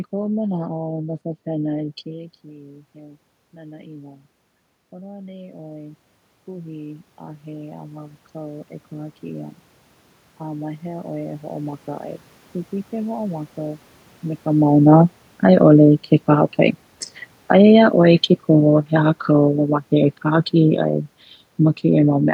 koʻu manaʻo no ka pena i keia kiʻi he nanaina pono anei ʻoe e kuhi a he aha kau e kahakiʻi ana a mahea ʻoe e hoʻomaka ai. Hiki ke hoʻomaka me ka mauna aiʻole ke kahakai, aia iaʻoe ke kumu, he aha kau mamake e kahakiʻi ai ma keia mau mea.